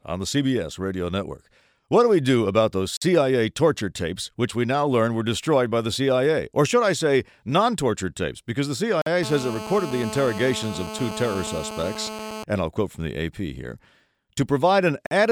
on the CBS Radio Network. What do we do about those CIA torture tapes, which we now learn were destroyed by the CIA? Or should I say, non torture tapes? Because the CIA says it recorded the interrogations of two terror suspects, and I'll quote from the AP here to provide an added